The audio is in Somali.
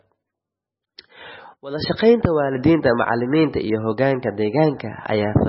Wada shaqaynta waalidiinta, macallimiinta iyo hogaanka deegaanka ayaa